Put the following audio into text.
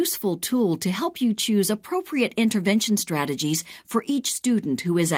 useful tool to help you choose appropriate intervention strategies for each student who is